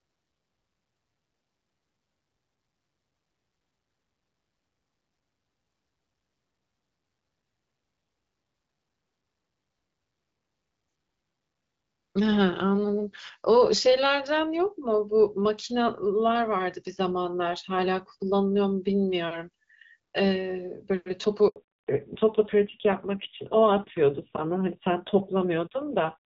Ha, anladım. O şeylerden yok mu? Bu makineler vardı bir zamanlar. Hala kullanılıyor mu bilmiyorum. Ee, böyle topu e, topla pratik yapmak için o atıyordu sana. Hani sen toplamıyordun da